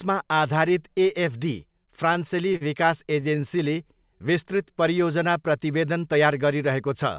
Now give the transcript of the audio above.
आधारित एएफडी, फ्रान्सेली विकास एजेन्सीले विस्तृत परियोजना प्रतिवेदन तयार गरिरहेको छ